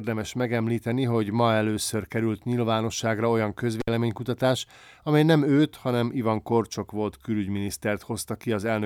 érdemes megemlíteni, hogy ma először került nyilvánosságra olyan közvéleménykutatás, amely nem őt, hanem Ivan Korcsok volt külügyminisztert hozta ki az